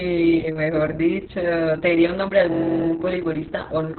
mejor dicho. Te diría un nombre de algún voleibolista, o no sé